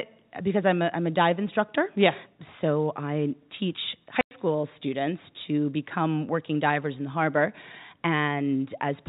it because I'm a, I'm a dive instructor. Yeah. So I teach high school students to become working divers in the harbor. And as